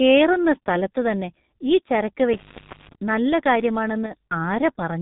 കേറുന്ന സ്ഥലത്ത് തന്നെ ഈ ചരക്ക് നല്ല കാര്യമാണെന്ന് ആരാ പറഞ്ഞെ?